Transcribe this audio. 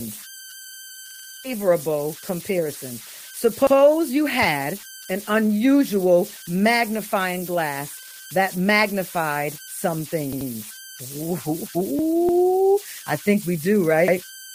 favorable comparisons. Suppose you had an unusual magnifying glass that magnified some things. Ooh, I think we do, right?